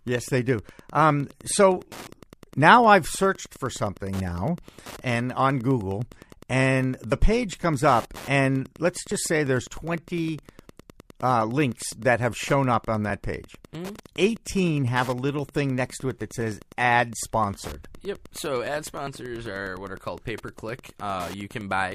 Yes, they do. Um, so now I've searched for something now, and on Google, and the page comes up, and let's just say there's twenty. 20 uh, links that have shown up on that page. Mm-hmm. 18 have a little thing next to it that says ad sponsored. Yep. So ad sponsors are what are called pay per click. Uh, you can buy